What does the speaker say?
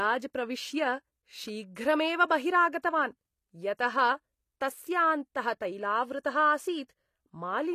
Garage प्रविष्य, शीघ्रमेव बहिरागतवान्। यतः तस्यान्तः तैलावृतः आसीत्, मालिन्यं